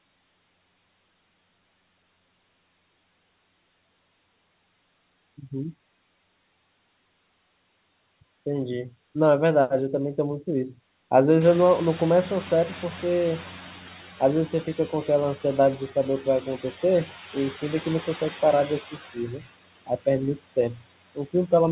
Entendi. Não, é verdade, eu também tenho muito isso. Às vezes eu não, não começo uma série porque às vezes você fica com aquela ansiedade de saber o que vai acontecer e finda que não consegue parar de assistir, né? Aí perde muito tempo. Um filme, pelo